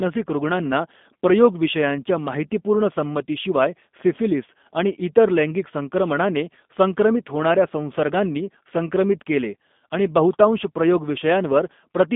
मानसिक रूग्णांना, प्रयोगविषयांच्या माहितीपूर्ण संमतीशिवाय सिफिलीस आणि इतर लैंगिक संक्रमणाने संक्रमित होणाऱ्या संसर्गांनी संक्रमित केले, आणि बहुतांश प्रयोगविषयांवर